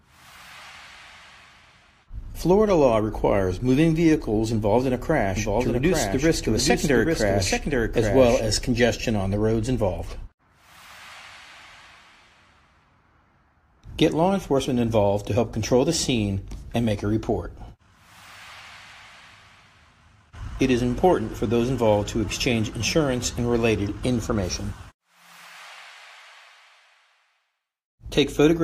Florida law requires moving vehicles involved in a crash to reduce the risk of a secondary crash as well as congestion on the roads involved. Get law enforcement involved to help control the scene and make a report. It is important for those involved to exchange insurance and related information. Take photographs